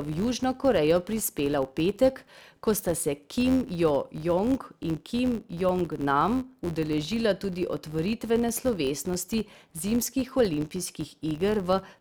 v Južno Korejo prispela v petek, ko sta se Kim Jo Jong in Kim Jong Nam udeležila tudi otvoritvene slovesnosti zimskih olimpijskih iger v